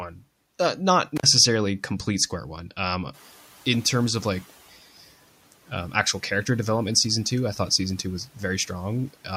one. Uh, not necessarily complete square one. Um, in terms of like um, actual character development, season two, I thought season two was very strong.